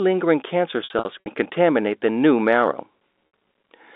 lingering cancer cells can contaminate the new marrow.